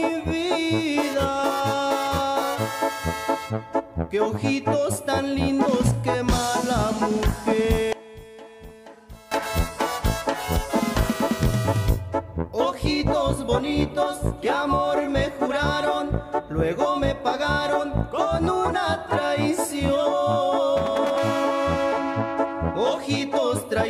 vida. Qué ojitos tan lindos, qué mala mujer. ojitos bonitos que amor me juraron, luego me pagaron con una traición. Ojitos